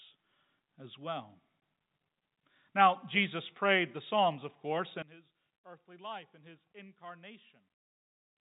as well. Now, Jesus prayed the Psalms, of course, in his earthly life, in his incarnation.